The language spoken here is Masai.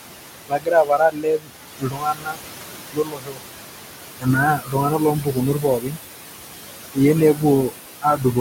lagira aepare alej iltunganak lolosho anaa iltungana lompukunot pookin pee epuo adupore